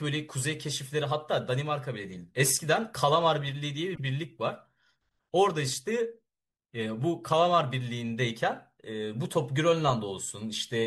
böyle kuzey keşifleri hatta Danimarka bile değil. Eskiden Kalamar Birliği diye bir birlik var. Orada işte e, bu Kalamar Birliği'ndeyken e, bu top Grönland olsun, işte